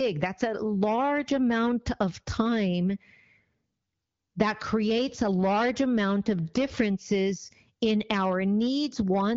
That's a large amount of time that creates a large amount of differences in our needs, wants,